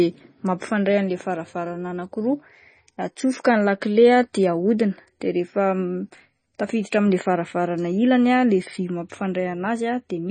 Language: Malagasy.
mampifandray anle varavarana anakiroa, atsofoka ny lakile de ahodina de rehefa tafiditra amin'ny varavarana ilany ah le vy mampifandray anazy ah de